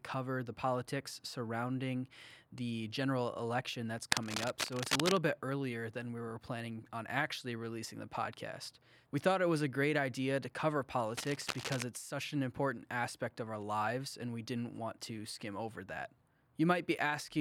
cover the politics surrounding the general election that's coming up. So, it's a little bit earlier than we were planning on actually releasing the podcast. We thought it was a great idea to cover politics because it's such an important aspect of our lives, and we didn't want to skim over that. You might be asking,